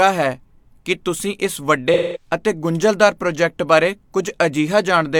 ਹੈ ਕਿ ਤੁਸੀਂ ਇਸ ਵੱਡੇ ਅਤੇ ਗੁੰਝਲਦਾਰ ਪ੍ਰੋਜੈਕਟ ਬਾਰੇ ਕੁੱਝ ਅਜਿਹਾ ਜਾਣਦੇ